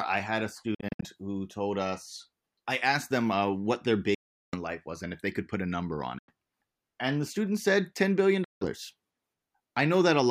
I had a student who told us, I asked them uh, what their big in life was and if they could put a number on And the student said $10 billion. I know that a